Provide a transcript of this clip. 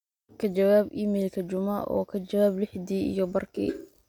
ka jawaab iimaylka juma oo ka jawaab lixdii iyo barkii